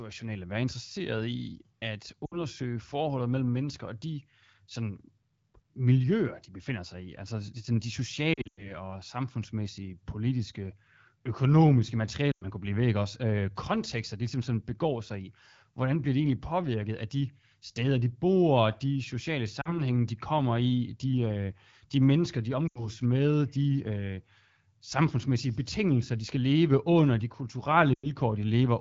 situationelle, være interesseret i at undersøge forholdet mellem mennesker og de sådan miljøer, de befinder sig i. Altså sådan de sociale og samfundsmæssige, politiske, økonomiske, materielle, man kunne blive væk også? Øh, kontekster, de ligesom sådan begår sig i. Hvordan bliver de egentlig påvirket af de steder, de bor, de sociale sammenhænge, de kommer i, de, øh, de mennesker, de omgås med, de... Øh, samfundsmæssige betingelser, de skal leve under, de kulturelle vilkår, de lever